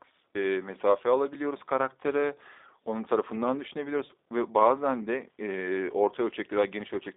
e, mesafe alabiliyoruz karaktere, onun tarafından düşünebiliyoruz ve bazen de e, orta ölçekte veya geniş ölçekte